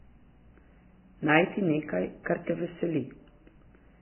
Najti nekaj, kar te veseli.